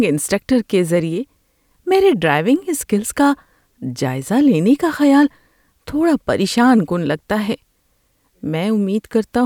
Instructor کے ذریعہ میرے ڈرائیونگ اسکلز کا جائزہ لینے کا خیال تھوڑا پریشان کن لگتا ہے۔ میں امید کرتا